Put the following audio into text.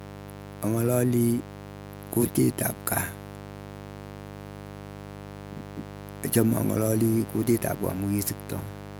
Ang'alalii kutit ap kaa, achame ang'alalii kutik ap kaa amu kikisikto.